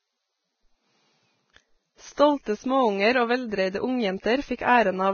Stolte småunger og veldreide ungjenter fikk æren